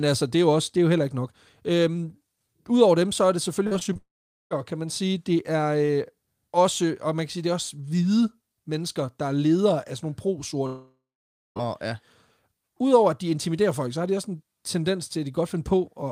altså, det er, jo også, det er jo heller ikke nok. Øhm, Udover dem, så er det selvfølgelig også sympatisører, kan man sige. Det er øh, også, og man kan sige, det er også hvide mennesker, der er ledere af sådan nogle pro-sorte Oh, ja. Udover at de intimiderer folk, så har de også en tendens til, at de godt finder på